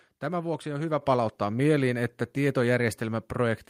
Tämän vuoksi on hyvä palauttaa mieliin, että tietojärjestelmäprojektia